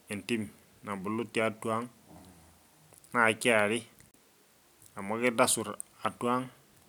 entim nabulu tiatua ang naa kiari amu kitasurr atua ang